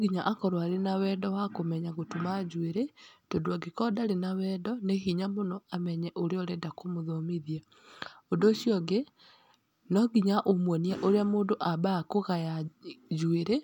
nginya akorwo arĩ na wendo wa kũmenya gũtuma njuĩrĩ, tondũ angĩkorwo ndarĩ na wendo, nĩ hinya mũno amenye ũrĩa ũrenda kũmũthomithia. Ũndũ ũcio ũngĩ, no nginya ũmwonie ũrĩa mũndũ ambaga kũgaya njuĩrĩ,